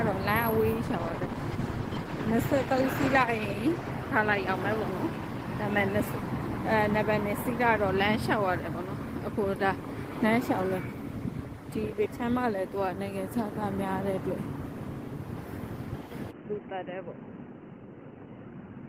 တော့ line အဝေးရှော်ရတယ်23စီးလိုက်ရင်ထားလိုက်အောင်ပဲပေါ့နော်ဒါမဲ့အဲနံပါတ်နဲ့စီးလာတော့လမ်းလျှောက်ရတယ်ပေါ့နော်အခုဒါလမ်းလျှောက်လဲဒီဗီထမ်းမလည်းသူကနိုင်ငံခြားသားများတဲ့အတွက်လူတက်တယ်ပေါ့ဒီလမ်း